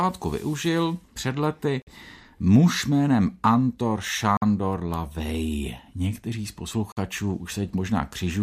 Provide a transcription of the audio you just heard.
svátku využil před lety muž jménem Antor Šandor Lavej. Někteří z posluchačů už se možná křižují